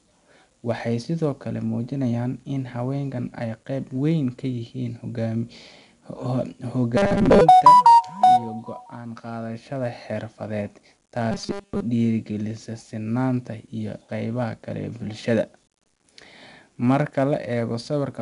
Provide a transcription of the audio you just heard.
Waxay sidoo kale muujinayaan in haweenku ay qeyb weyn ka yihiin hoggaaminta iyo go’aan qaadashada xirfadeed, taas oo dhiirrigelisa sinnaanta iyo ka qeybgalka bulshada. Marka la eego sawirka